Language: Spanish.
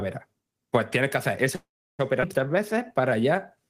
calavera. Pues tienes que hacer esa operación tres veces para ya